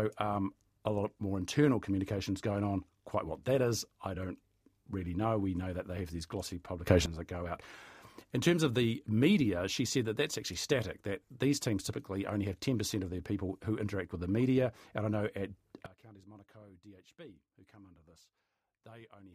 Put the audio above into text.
um, a lot more internal communications going on. Quite what that is, I don't really know. We know that they have these glossy publications that go out. In terms of the media, she said that that's actually static, that these teams typically only have 10% of their people who interact with the media. And I know at uh, Counties Manukau DHB, who come under this, they only